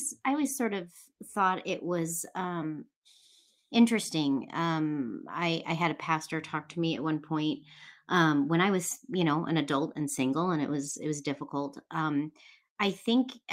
i always sort of thought it was um interesting um i i had a pastor talk to me at one point um when i was you know an adult and single and it was it was difficult um I think